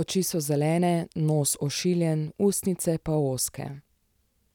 Oči so zelene, nos ošiljen, ustnice pa ozke.